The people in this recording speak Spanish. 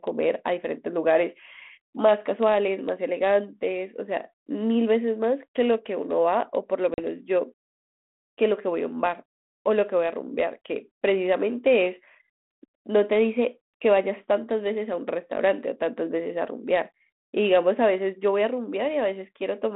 comer a diferentes lugares, más casuales, más elegantes, o sea, mil veces más que lo que uno va, o por lo menos yo, que lo que voy a un bar o lo que voy a rumbear, que precisamente es no te dice que vayas tantas veces a un restaurante o tantas veces a rumbear. Y digamos, a veces yo voy a rumbear y a veces quiero